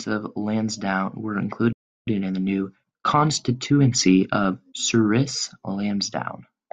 of Lansdowne were included in the new constituency of Souris-Lansdowne.